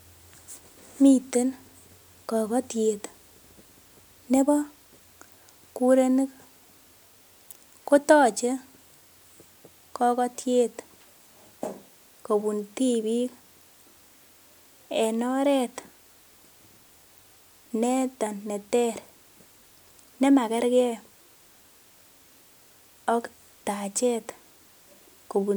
miten kokotiet nebo mirenik kotoche kokotiet en oret noton neter nemakerker ak tachet kobun